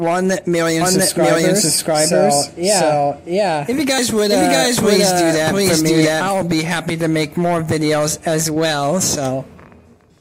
1 million subscribers. So, yeah. If you guys would uh, please do that for me, I'll be happy to make more videos as well. So,